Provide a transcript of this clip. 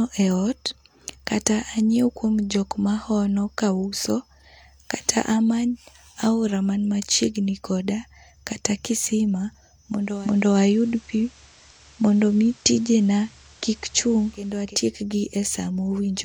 eot, kata anyiew kuom jok mahono kauso, kata amany aora man machiegni koda, kata [cds] kisima mondo ayud pii mondo mi tijena kik chung',kendo atiekgi esa mowinjore.